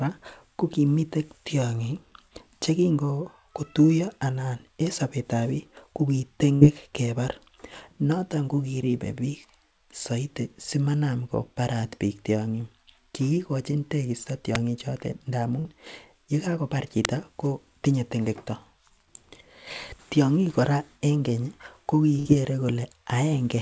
kokimiten tiong'ik chekin kotuiyo anan en sobetab biik ko ki tengek kebar noton kokiribe biik soito simanam kobarat biik tiong'ik. Kikikochin tegisto tiong'ik chotet ngamun yekakobar chito ko tinye tengekto. Tiong'ik kora en keny ih ko kikere kole aenge